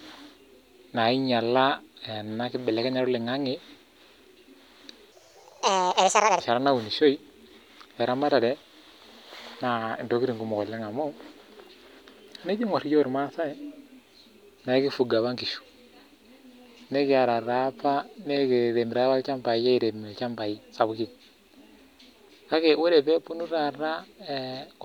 nainyala ana nkibelekenyata eloing'ang'e te rishata naunishoi o eramatare naa entokitin kumok oleng amuu, eniji ing'or iye ilmaasai baa keifuga apa inkishu, nikieta taa apa nikitimira ilchambai airem ilchambai sapukin, kake ore peeponu taata